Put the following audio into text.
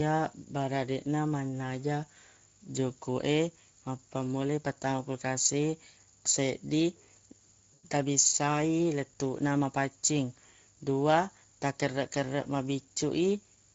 Iya baraq deqna mannaja juku e mappamula ipatama kulkas e seddi tabissa i lettuq na mapaccing dua takerreq-kerreq mabiccu i